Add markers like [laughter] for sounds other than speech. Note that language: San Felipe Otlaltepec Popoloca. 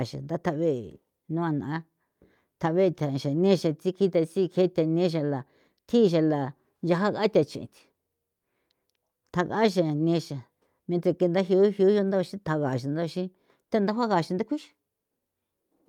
xa thata be nua n'a [noise] tja be tja xa nexa tji kji ntha xii je'e thene xan la tjii xan la ya jaa a tha che'e tji tjagaa xan nexa mente que nthajiu jiuntha tjagaxen ndaxi thanda jagaxi nde kuixin.